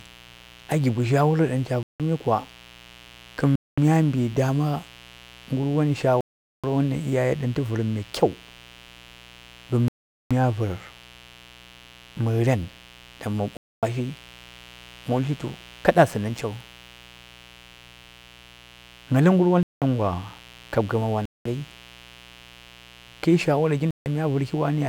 a gibko shawarai ɗan cha virmi kwa gan mya ɓi damana shawara wan ɗan iyaye ta viram mai kyau gan mya vir maren ma wulshi tu kaɗa a tsin chik vung ngali girwan ɗan wa kab gamawan gai ko yel shawara gin dan mya vicki wa niya